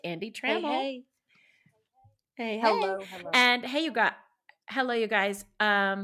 Andy Trammell. Hey, hey. hey hello, hey. hello. And hey, you got, hello, you guys. Um,